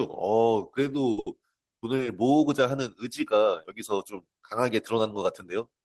어, 그래도 돈을 모으고자 하는 의지가 여기서 좀 강하게 드러나는 것 같은데요.